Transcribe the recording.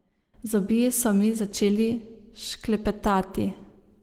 Zobje so mi začeli šklepetati.